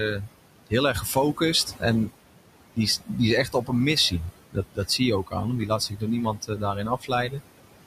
heel erg gefocust en die is, die is echt op een missie. Dat, dat zie je ook aan hem. Die laat zich door niemand daarin afleiden.